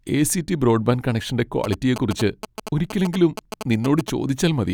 ACT. Broadband കണക്ഷന്റെ ക്വാളിറ്റിയെക്കുറിച്ച് ഒരിക്കലെങ്കിലും നിന്നോട് ചോദിച്ചാൽ